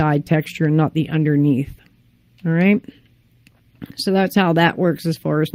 outside texture and not the underneath. All right. So that's how that works as far as